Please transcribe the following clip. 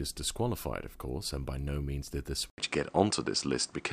is disqualified of course and by no means did the Switch get onto this list because